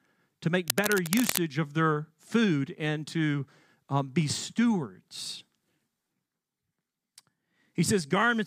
to make better usage of their food and to um, be stewards he says garments